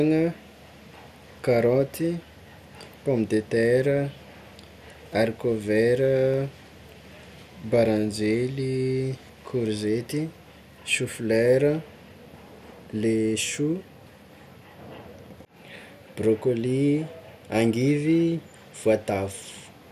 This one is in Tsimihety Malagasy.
Agnagna, karaoty, pomme de terre, arikôvera, baranjely, korzety, chou flera, le chou, broccoli, angivy, voatavo.